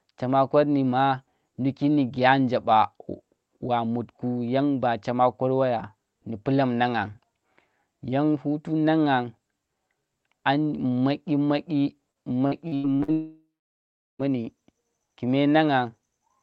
chema kwar nu ma nduki nuga nje ɓa wa mut ku yang ba chema kwar wara nu palam nang nyang. Yan huta nang ngang an madyi, madyi madyi muni muni kume ngang